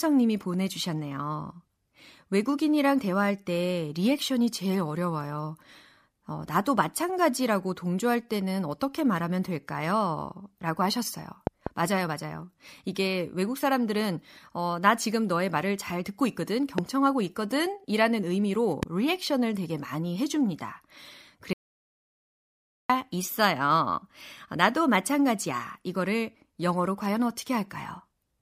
님이 보내주셨네요. 외국인이랑 대화할 때 리액션이 제일 어려워요. 어, 나도 마찬가지라고 동조할 때는 어떻게 말하면 될까요? 라고 하셨어요. 맞아요, 맞아요. 이게 외국 사람들은, 어, 나 지금 너의 말을 잘 듣고 있거든, 경청하고 있거든, 이라는 의미로 리액션을 되게 많이 해줍니다. 필요가 있어요. 나도 마찬가지야. 이거를 영어로 과연 어떻게 할까요?